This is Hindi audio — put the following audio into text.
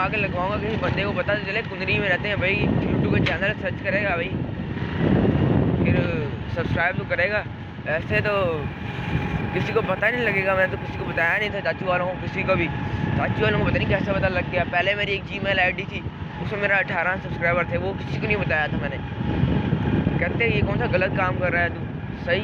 के लगवाऊंगा किसी बंदे को पता तो चले कुंदरी में रहते हैं भाई यूट्यूब का चैनल सर्च करेगा भाई फिर सब्सक्राइब तो करेगा ऐसे तो किसी को पता नहीं लगेगा मैंने तो किसी को बताया नहीं था चाचू वालों को किसी को भी चाचू वालों को पता नहीं कैसे पता लग गया पहले मेरी एक जी मेल थी उसमें मेरा अठारह सब्सक्राइबर थे वो किसी को नहीं बताया था मैंने कहते ये कौन सा गलत काम कर रहा है तू सही